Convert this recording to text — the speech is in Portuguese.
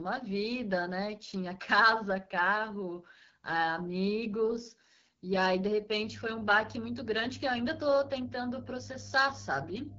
uma vida, né? Tinha casa, carro, ah, amigos. E aí, de repente, foi um baque muito grande que eu ainda tô tentando processar, sabe?